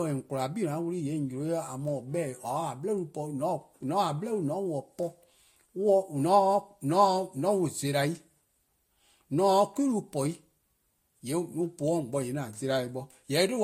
yi 'de :a :mor 'beh-dih :or 'ye-a 'bli wlu po, :mor :on taa :a 'bli wlu po, :mor se-ih-dih zela: 'i, :mor :on se 'de 'kwi wlu :po 'i, :yee' :mor on po-uh 'de :on bo :yee' :an zela-uh bo-dih. :yee' :mor eh 'dhu